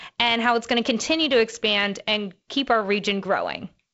and how it's going to continue to expand and keep our region growing.